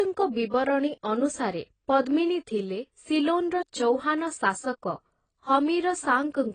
ବିବରଣୀ ଅନୁସାରେ ପଦ୍ମିନୀ ଥିଲେ ସିଲୋନ୍‌ର ଚୌହାନ ଶାସକ ହମିର ସାଙ୍କ୍‌ଙ୍କ